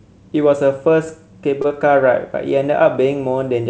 it was her first cable car ride but it ended up being more than